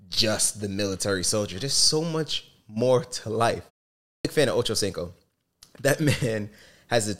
just the military soldier. There's so much more to life. big fan of Ocho Cinco. That man has a